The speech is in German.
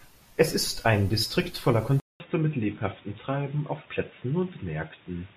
Es ist ein Distrikt voller Kontraste mit lebhaftem Treiben auf Plätzen und Märkten.